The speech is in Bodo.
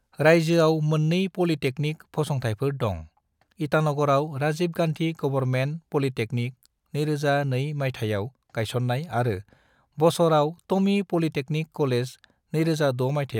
रायजोआव मोननै पॉलिटेक्निक फसंथाइफोर दं: ईटानगरआव राजीव गांधी गवर्नमेंट पॉलिटेक्निक 2002 मायथाइयाव गायसननाय आरो बसरआव टोमी पॉलिटेक्निक कॉलेज 2006 मायथाइयाव